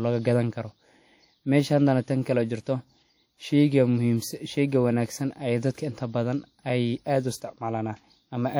laga gadan karo meeshan danartan kala jirto sheego muhiimsa. Sheyga wanaagsan ayaa dadka inta badan ay aad isticmaalana ama